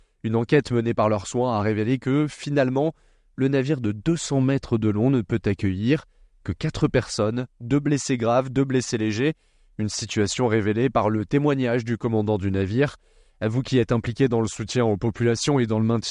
Une enquête menée par leurs soins a révélé que, finalement, le navire de 200 mètres de long ne peut accueillir que 4 personnes, deux blessés graves, deux blessés légers, une situation révélée par le témoignage du commandant du navire. À vous qui êtes impliqué dans le soutien aux populations et dans le maintien